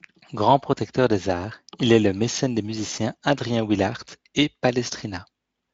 Grand protecteur des arts, il est le mécène des musiciens Adrien Willaert et Palestrina.